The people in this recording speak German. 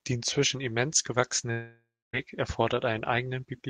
Die inzwischen immens gewachsene erforderte einen eigenen